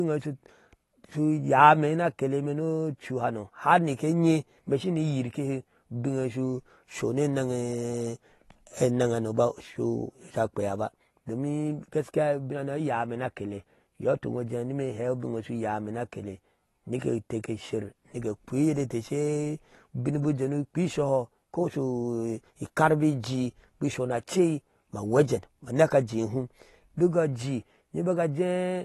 iye shu yame ni akeleme ni ocuhano har nik enyee ime shinin yirkike ubin eiyi shu sho ni enɛyhano ba sha kpea ba, domin gaskiya ubinhano uyame ni akele inyɔ ituk ni imee inhɛɛ ubin eye shu uyame ni akele nike inte ke sher nike kpea iyedete she ubin bik ujee ni ukpea isɔhɔ ko shi ikar bi ijii bik isho ni acei ke egwee ajen ma neke ajeei hum bik ajii inyime bak ajɛɛ.